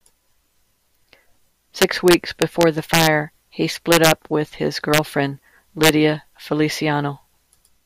Six weeks before the fire, he split up with his girlfriend, Lydia Feliciano.